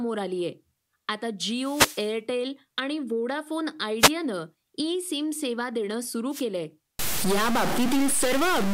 समोर आली आहे आता जिओ एअरटेल आणि वोडाफोन आयडियानं ई सिम सेवा देणं सुरू केलंय या बाबतीतील सर्व